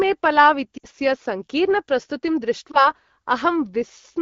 गूर्मेपलाव् इत्यस्य सङ्कीर्णप्रस्तुतिं दृष्ट्वा अहं विस्मितः